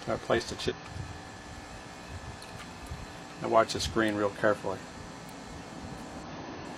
place the chip and watch the screen real carefully.